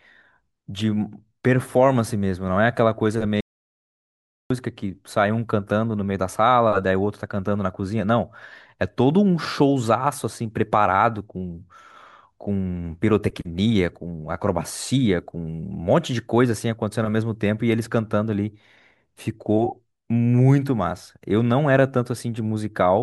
de performance mesmo, não é aquela coisa meio, música que sai um cantando no meio da sala, daí o outro tá cantando na cozinha. Não, é todo um showzaço assim preparado com com pirotecnia, com acrobacia, com um monte de coisa assim acontecendo ao mesmo tempo e eles cantando ali. Ficou muito massa. Eu não era tanto assim de musical,